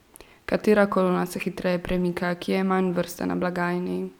Katera kolona se hitreje premika, kje je manj vrste na blagajni?